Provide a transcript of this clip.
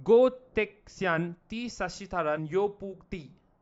Goh Teck Sian T Sasitharan and Yo Po Tee